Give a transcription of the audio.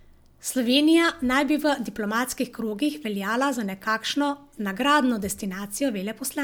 Slovenija naj bi v diplomatskih krogih veljala za nekakšno nagradno destinacijo veleposlanikov.